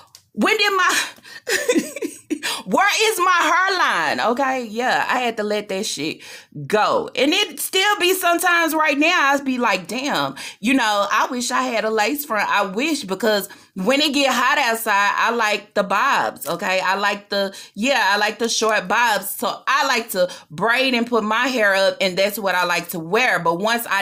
When did my Where is my hairline? Okay, yeah, I had to let that shit go. And it still be sometimes right now, I'd be like, damn, you know, I wish I had a lace front. I wish because when it get hot outside, I like the bobs, okay? I like the, yeah, I like the short bobs. So I like to braid and put my hair up and that's what I like to wear. But once I